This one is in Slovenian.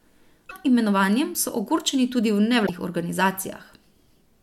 imenovanjem so ogorčeni tudi v nevladnih organizacijah.